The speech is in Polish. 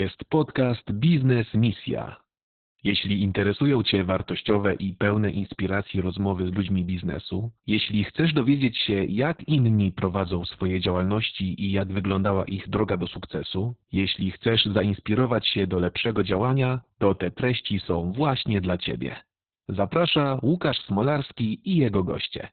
jest podcast Biznes Misja. Jeśli interesują Cię wartościowe i pełne inspiracji rozmowy z ludźmi biznesu, jeśli chcesz dowiedzieć się, jak inni prowadzą swoje działalności i jak wyglądała ich droga do sukcesu, jeśli chcesz zainspirować się do lepszego działania, to te treści są właśnie dla Ciebie. Zaprasza Łukasz Smolarski i jego goście.